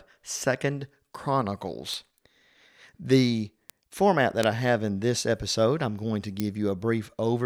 Second Chronicles. The format that I have in this episode, I'm going to give you a brief overview